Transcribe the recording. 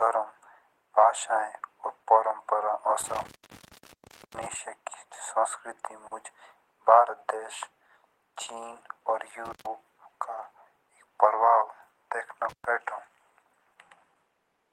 धर्म भाषा और परंपरा ओसो। इंडोनेशिया की संस्कृति मुझे भारत देश और चीन का प्रभाव देखंक बेटो।